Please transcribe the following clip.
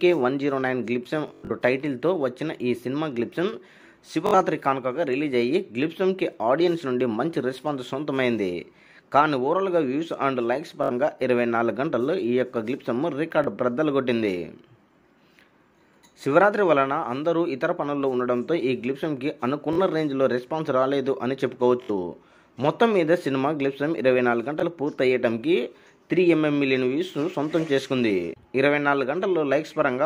one zero nine glimpse అంటూ టైటిల్తో వచ్చిన ఈ సినిమా గ్లిప్సమ్ శివరాత్రి కానుకగా రిలీజ్ అయ్యి గ్లిప్సమ్కి ఆడియన్స్ నుండి మంచి రెస్పాన్స్ సొంతమైంది కానీ ఓవరాల్గా వ్యూస్ అండ్ లైక్స్ పరంగా ఇరవై నాలుగు గంటల్లో ఈ యొక్క గ్లిప్సమ్ రికార్డు బ్రద్దలు కొట్టింది శివరాత్రి వలన అందరూ ఇతర పనుల్లో ఉండడంతో ఈ గ్లిప్సమ్కి అనుకున్న రేంజ్లో రెస్పాన్స్ రాలేదు అని చెప్పుకోవచ్చు మొత్తం మీద సినిమా గ్లిప్సమ్ ఇరవై నాలుగు గంటలు పూర్తయ్యటంకి త్రీ ఎంఎం మిలియన్ వ్యూస్ను సొంతం చేసుకుంది ఇరవై నాలుగు గంటల్లో లైక్స్ పరంగా